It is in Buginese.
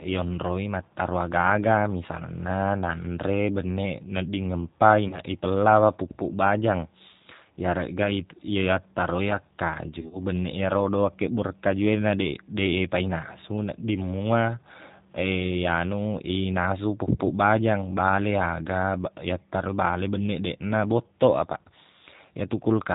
iyonroi mattaro aga-aga misalna nanre benneq nedding empa ina- ipella puppuq bajang iyareqga it- iyattaroi akkaju benneq erodo akkebbureng kaju e nadeq- depa inasu nedding mua inasu puppuq bajang bale aga beq- yattaroi bale benneq deqna bottoq apaq iyatu kulkas